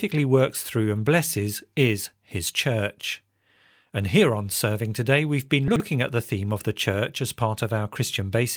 works through and blesses is His church. And here on Serving Today, we've been looking at the theme of the church as part of our Christian Basics